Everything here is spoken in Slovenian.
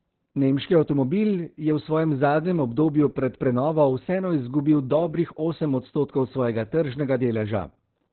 Nemški avtomobil je v svojem zadnjem obdobju pred prenovo vseeno izgubil dobrih osem odstotkov svojega tržnega deleža.